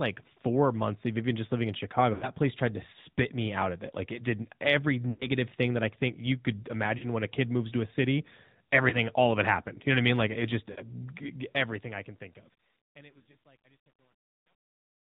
like four months of even just living in Chicago, that place tried to spit me out of it. Like it did every negative thing that I think you could imagine when a kid moves to a city everything, all of it happened. You know what I mean? Like it just everything I can think of. And it was just like, I just kept going, nope, this is what I